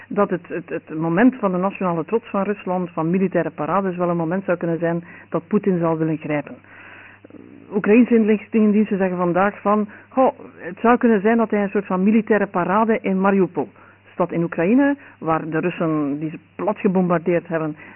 dat het, het, het moment van de nationale trots van Rusland, van militaire parades, wel een moment zou kunnen zijn dat Poetin zal willen grijpen. Oekraïense inlichtingendiensten zeggen vandaag van, goh, het zou kunnen zijn dat hij een soort van militaire parade in Mariupol stad in Oekraïne, waar de Russen die ze plat gebombardeerd hebben